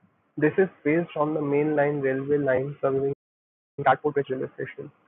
This is based on the main line railway line serving Catford Bridge railway station.